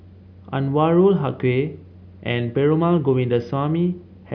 Anwarul Haque and Perumal Govindaswamy